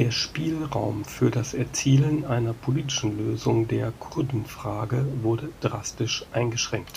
Der Spielraum für das Erzielen einer politischen Lösung der Kurdenfrage wurde drastisch eingeschränkt.